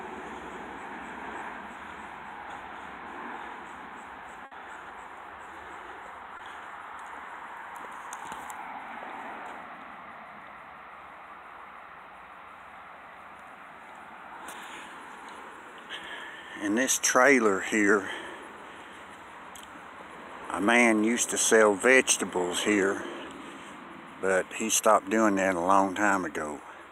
in this trailer here a man used to sell vegetables here but he stopped doing that a long time ago